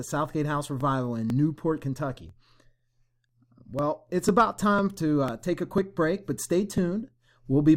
Southgate House Revival in Newport, Kentucky. Well, it's about time to uh, take a quick break, but stay tuned. We'll be